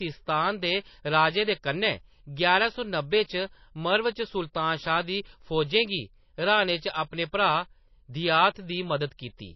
सिस्तान दे राजें दे कन्नै, यारां सौ नब्बै च मर्व च सुल्तान शाह दी फौजै गी र्‌हाने च अपने भ्राऽ घियाथ दी मदद कीती।